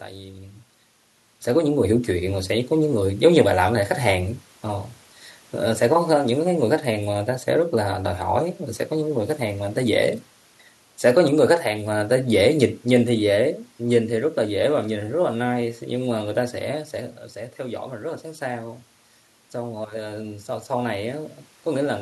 tại vì sẽ có những người hiểu chuyện rồi sẽ có những người giống như bà làm này khách hàng ờ, ờ, sẽ có những cái người khách hàng mà người ta sẽ rất là đòi hỏi và sẽ có những người khách hàng mà người ta dễ sẽ có những người khách hàng mà người ta dễ nhìn nhìn thì dễ nhìn thì rất là dễ và nhìn thì rất là nice nhưng mà người ta sẽ sẽ sẽ theo dõi mình rất là sát sao xong rồi ờ, sau sau này á có nghĩa là